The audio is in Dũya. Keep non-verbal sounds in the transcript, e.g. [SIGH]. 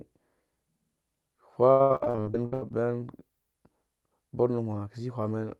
ihwa abin aka tɛn ubor unum hãumɛn [UNINTELLIGIBLE] isi ihwa mɛn